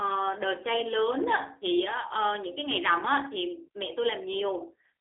Ờ, đợt chay lớn á, thì á, ờ, những cái ngày rằm á, thì mẹ tôi làm nhiều